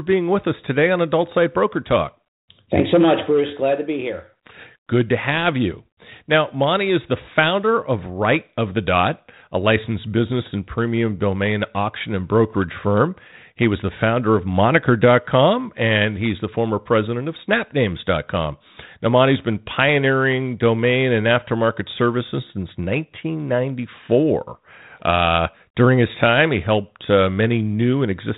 being with us today on Adult Site Broker Talk. Thanks so much, Bruce. Glad to be here. Good to have you. Now, Monte is the founder of Right of the Dot, a licensed business and premium domain auction and brokerage firm. He was the founder of Moniker.com and he's the former president of Snapnames.com. Now, Monte's been pioneering domain and aftermarket services since 1994. Uh, during his time, he helped uh, many new and existing